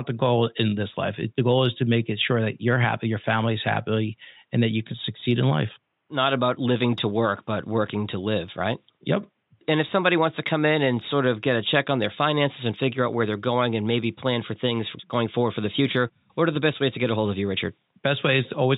the goal in this life. It, the goal is to make it sure that you're happy, your family's happy, and that you can succeed in life. Not about living to work, but working to live, right? Yep. And if somebody wants to come in and sort of get a check on their finances and figure out where they're going and maybe plan for things going forward for the future, what are the best ways to get a hold of you, Richard? Best way is to always